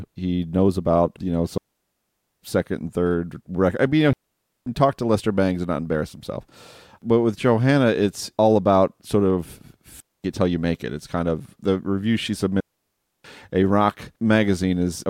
He knows about, you know, some second and third record. I mean, you know, talk to Lester Bangs and not embarrass himself. But with Johanna, it's all about sort of it till you make it. It's kind of the review she submits a rock magazine is of